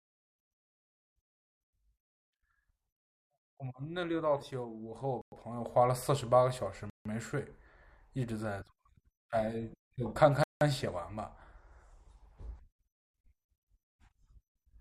我们那六道题，我和我朋友花了四十八个小时没睡，一直在做，就有堪堪写完吧。